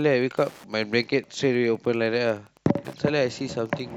I wake up my blanket straight away open like that ah then suddenly I see something